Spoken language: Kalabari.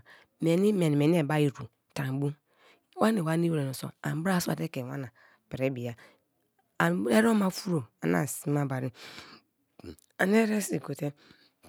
meni mani mani-a ba iru tan bu wani wa nimi wer mioso ani bra sua te ke wana pri bia erema furo ani ani sima barie ani eresi gote